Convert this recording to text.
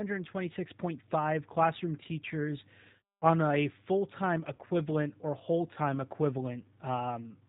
hundred twenty six point five classroom teachers on a full time equivalent or whole time equivalent um,